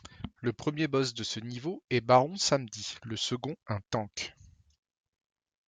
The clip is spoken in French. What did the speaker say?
Le premier boss de ce niveau est Baron Samedi, le second un tank.